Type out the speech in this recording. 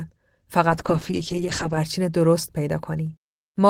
فقط کافیه که یه خبرچین درست پیدا کنی.